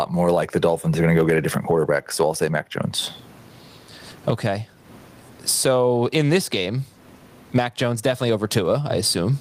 more like the Dolphins are going to go get a different quarterback. So I'll say Mac Jones. Okay. So in this game, Mac Jones definitely over Tua, I assume.